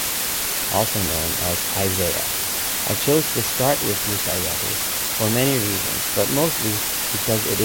also known as Isaiah. I chose to start with Yeshayahu for many reasons, but mostly because it